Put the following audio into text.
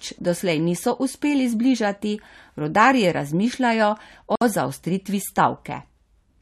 doslej niso uspeli zbližati, rudarji razmišljajo o zaostritvi stavke.